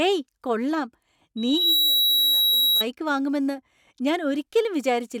Hey, കൊള്ളാം! നീ ഈ നിറത്തിലുള്ള ഒരു ബൈക്ക് വാങ്ങുമെന്ന് ഞാൻ ഒരിക്കലും വിചാരിച്ചില്ല.